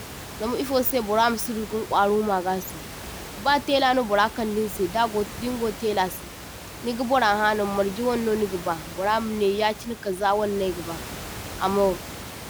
zam ifose bora masidu kin kwaruwa magase. Ba telano bara kaŋdinse dago dingo telase niga bora haŋo marje waŋno nigaba boramane yachine kaza wane naigaba amo